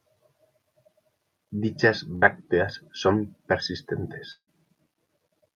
Dichas brácteas son persistentes.